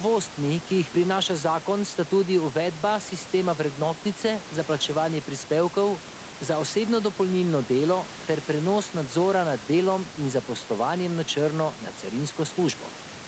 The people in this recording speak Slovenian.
novostmi, ki jih prinaša zakon, sta tudi uvedba sistema vrednotnice za plačevanje prispevkov za osebno dopolnilno delo ter prenos nadzora nad delom in zaposlovanjem na črno na carinsko službo.